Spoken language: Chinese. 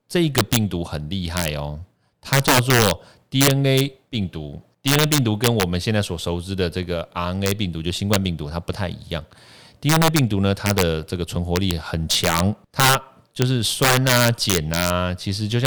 这个病毒很厉害哦，它叫做 DNA 病毒。DNA 病毒跟我们现在所熟知的这个 RNA 病毒，就新冠病毒，它不太一样。DNA 病毒呢，它的这个存活力很强，它就是酸啊、碱啊，其实就